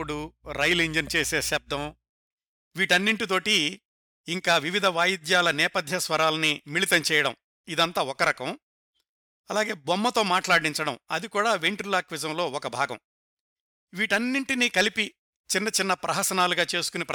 రైలు engine చేసే శబ్దం వీటన్నింటితోటి ఇంకా వివిధ వాయిద్యాల నేపథ్య స్వరాల్ని మిళితం చేయడం ఇదంతా ఒక రకం అలాగే బొమ్మతో మాట్లాడించడం అది కూడా వెంట్రులాక్విజంలో ఒక భాగం వీటన్నింటినీ కలిపి చిన్న చిన్న ప్రహసనాలుగా చేసుకుని